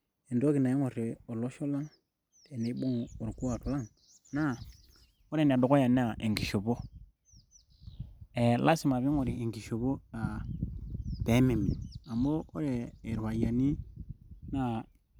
entoki naing'or olosho lang teneibung orkuak lang naa ore enedukuya naa enkishopo ee lazima peing'ori enkishopo aa peemeimin amu ore ee irpayiani naa